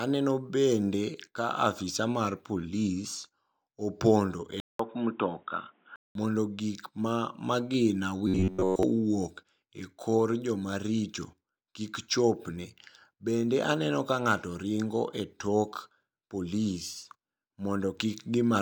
Aneno bende ka afisa mar polis opondo e tok mtoka mondo gikma magina wito kowuok e kor jomaricho kikchopne, bende aneno ka ng'ato ringo e tok polis mondo kik